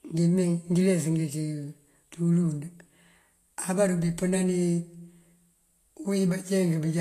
ngí les ngí ţí wulund. Abaruwee pëni uwí bënjeenk bujá